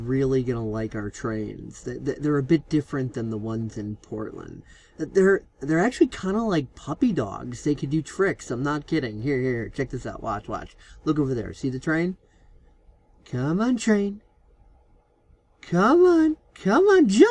really going to like our trains. They're a bit different than the ones in Portland. Uh, they're, they're actually kind of like puppy dogs. They can do tricks. I'm not kidding. Here, here, check this out. Watch, watch. Look over there. See the train? Come on, train. Come on. Come on, jump.